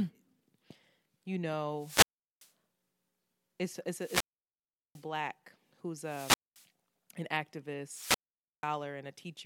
you know, it's it's Black, who's an activist scholar and a teacher,